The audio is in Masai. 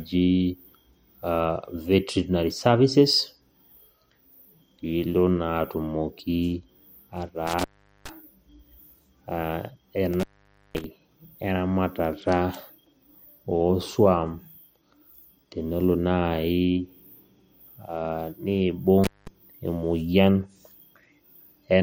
naji vertinary services piilo naa atumoki ataasa ena eramatata oosuam tenelo naayi niibung' emoyian